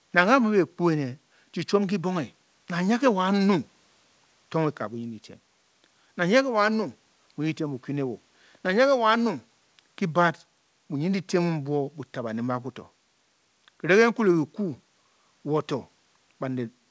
Nanghe a mu a-bě kpo énè chi chiom ki bonghe, Nang nyia ge wo a-nung, tong ekab bunyin-dyitìem, Nang nyia ge wo a-nung bunyin-dyitiem bu kye ne wo, nang nyia ge wo a-nung kibad bunyin-dyitiem bu-tǎ banéd mbe akwu to, renghe ke nkuleki kwu wo to baned